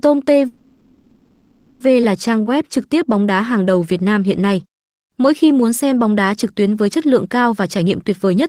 Tôm TV là trang web trực tiếp bóng đá hàng đầu Việt Nam hiện nay. Mỗi khi muốn xem bóng đá trực tuyến với chất lượng cao và trải nghiệm tuyệt vời nhất